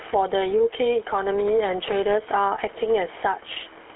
for the U K economy and traders are acting as such